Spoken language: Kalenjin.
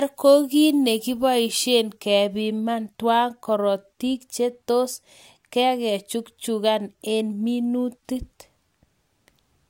koo kii negibaishe kepiman tyaa korotik che toss ke chukchukan eng minutit